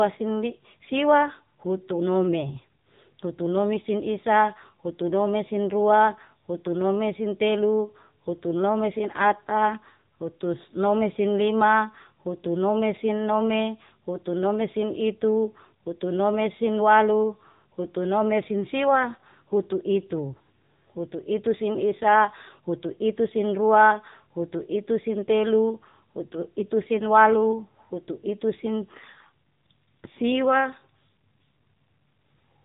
sin li siwa, utu nome. Utu nome sin isa, utu nomesin isa. utu nome sin rua. utu nome sin telu, utu nome sin ata, utu nome sin lima, utu nome sin nome, utu nome sin itu, utu nome sin walu, utu nome sin siwa, utuitu. Utuitu sin isa, utuitu sin ruautuitu sin telu, utuitu sin ata, utuitu sin lima, utuitu sin nome, utuitu sin itu, utuitu sin siwa,